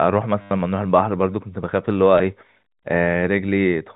اروح مثلا لما نروح البحر برضو كنت بخاف اللي هو ايه آه، رجلي تخش